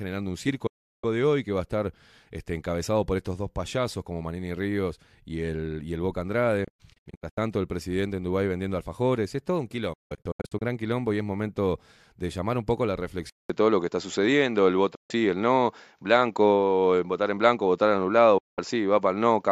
generando un circo, de hoy que va a estar este, encabezado por estos dos payasos como Manini Ríos y el, y el Boca Andrade, Mientras tanto, el presidente en Dubái vendiendo alfajores. Es todo un quilombo esto, ¿eh? es un gran quilombo y es momento de llamar un poco la reflexión de todo lo que está sucediendo, el voto sí, el no, blanco, eh, votar en blanco, votar anulado, el sí, va para el no,